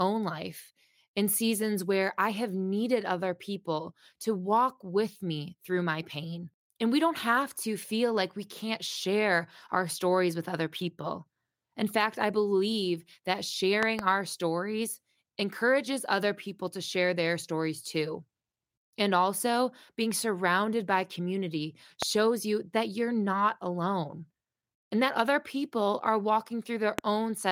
own life in seasons where I have needed other people to walk with me through my pain. And we don't have to feel like we can't share our stories with other people. In fact, I believe that sharing our stories encourages other people to share their stories too. And also, being surrounded by community shows you that you're not alone and that other people are walking through their own set